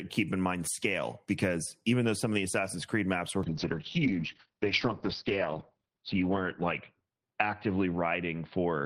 keep in mind scale because even though some of the Assassin's Creed maps were considered huge, they shrunk the scale so you weren't like actively riding for